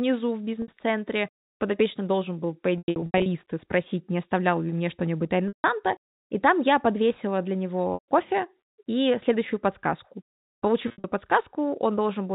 внизу в бизнес-центре. Подопечный должен был, по идее, у бариста спросить, не оставлял ли мне что-нибудь тайны Санта. И там я подвесила для него кофе и следующую подсказку. Получив эту подсказку, он должен был